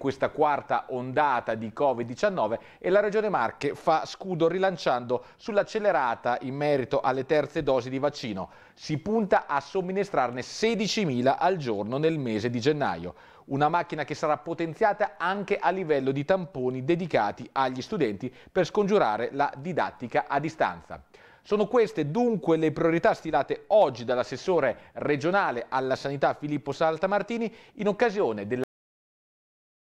questa quarta ondata di Covid-19 e la Regione Marche fa scudo rilanciando sull'accelerata in merito alle terze dosi di vaccino. Si punta a somministrarne 16.000 al giorno nel mese di gennaio. Una macchina che sarà potenziata anche a livello di tamponi dedicati agli studenti per scongiurare la didattica a distanza. Sono queste dunque le priorità stilate oggi dall'assessore regionale alla sanità Filippo Saltamartini in occasione della